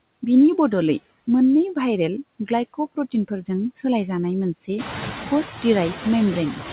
बिनि बदलै मोननै भाइरेल ग्लाइक'प्र'टीनफोरजों सोलायजानाय मोनसे ह'स्ट दिराइभ्द मेमब्रैन